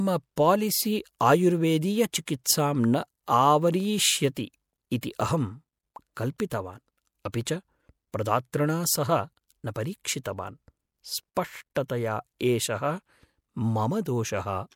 मम पालिसि आयुर्वेदीयचिकित्सां न आवरीष्यति इति अहं कल्पितवान्, अपि च प्रदातृणा सह न परीक्षितवान्। स्पष्टतया एषः मम दोषः